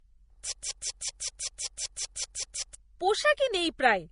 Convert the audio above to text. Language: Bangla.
ছিঃ পোশাকই নেই প্রায়।